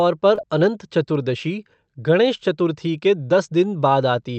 तौर पर अनंत चतुर्दशी गणेश चतुर्थी के दस दिन बाद आती